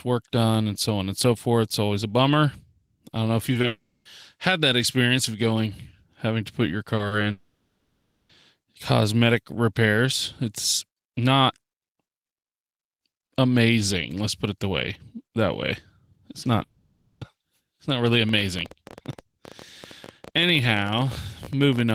work done and so on and so forth. It's always a bummer. I don't know if you've had that experience of going having to put your car in cosmetic repairs. It's not amazing. Let's put it the way that way. It's not not really amazing. Anyhow, moving on.